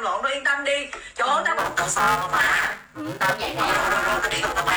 lộn đâu yên tâm đi trời ơi ừ. tao còn không tô son luôn mà ừ tao vậy nè ừ, rồi rồi rồi tao đi còn tao quán